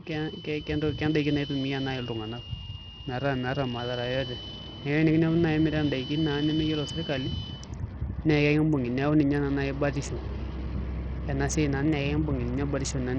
ke ke kentoki kendaiki naitumia nai iltung'anak metaa meeta madhara yeyote. Metaa enekinepuni nai imirita ndaikin naa nemeyiolo serkali nee kekimbung'i. Neeku ninye naa nai batisho ena siai naa ninye kimbung'i ninye batisho naa